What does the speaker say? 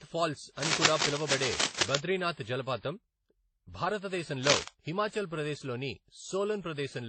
falls అని కూడా పిలువబడే బద్రినాథ్ జలపాతం భారతదేశంలో హిమాచల్ ప్రదేశ్లోని సోలన్ ప్రదేశంలో